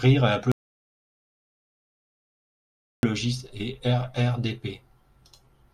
(Rires et applaudissements écologiste et RRDP.